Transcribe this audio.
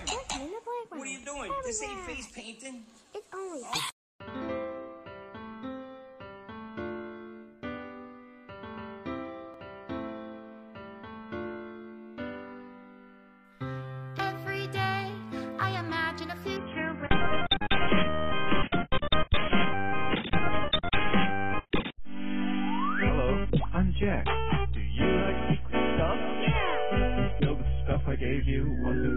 What are you doing? This ain't face painting. It's only. Oh. Hello, I'm Jack. Do you like secret stuff? feel the stuff I gave you wasn't